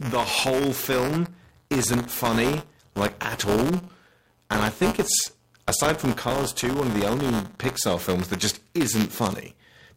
the whole film isn't funny, like at all. And I think it's, aside from Cars 2, one of the only Pixar films that just isn't funny.